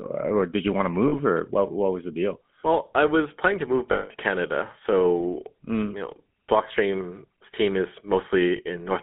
uh, or did you want to move, or what what was the deal? Well, I was planning to move to Canada, so mm. you know, Blockstream's team is mostly in North